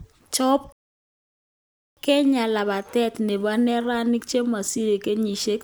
Kenya labatet nebo neranik chemesiri kenyisyek